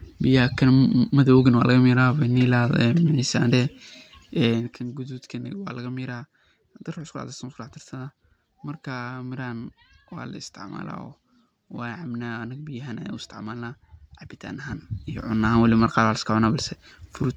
biyaha kan madoowgana waa laga miira kan gaduudka ah ne waa laga miira, marka mirahan waa la isticmaalaa oo waan cabnaa anaga biya ahaan ayaan u isticmaalna iyo cuno ahaan marka qaar lakin fruud